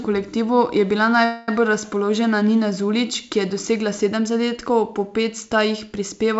kolektivu je bila najbolj razpoložena Nina Zulič, ki je dosegla sedem zadetkov, po pet sta jih prispevala